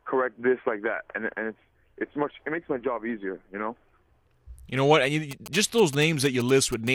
correct this like that, and and it's it's much it makes my job easier, you know. You know what? And you, just those names that you list with Nate